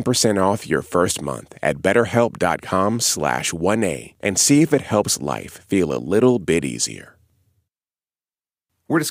10% off your first month at betterhelp.com slash 1A and see if it helps life feel a little bit easier. We're